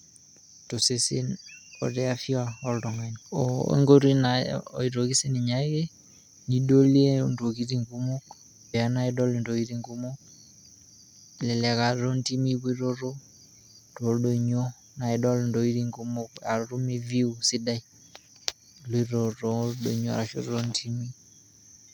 too seseni o te afya oltungani, onkoitoi naa sii aitoki ninye ake nidolie ntokitin kumok aitembeana idol ntokitin kumok elelek aa too ntimi ipototo too ldonyio naa idol ntokitin aaku itum eview sidai iloto too ldonyio arashu too intimi.